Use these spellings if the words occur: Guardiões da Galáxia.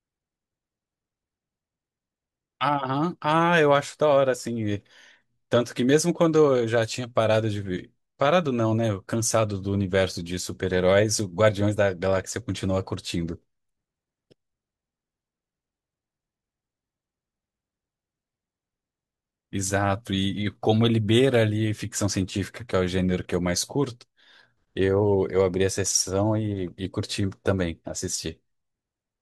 Aham. Ah, eu acho da hora, assim. E Tanto que mesmo quando eu já tinha parado de ver, parado não, né? Eu Cansado do universo de super-heróis, o Guardiões da Galáxia continua curtindo. Exato, e, e como ele beira ali ficção científica, que é o gênero que eu mais curto, eu, eu abri a sessão e, e curti também, assisti.